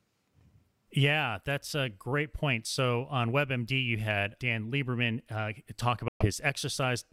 Yeah, that's a great point. So on WebMD, you had Dan Lieberman uh, talk about his exercise